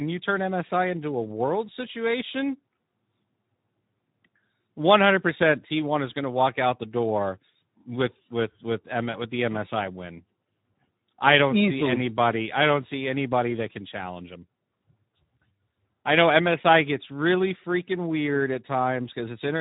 you turn MSI into a world situation. 100% T1 is going to walk out the door with with with M- with the MSI win. I don't Easily. see anybody. I don't see anybody that can challenge him. I know MSI gets really freaking weird at times because it's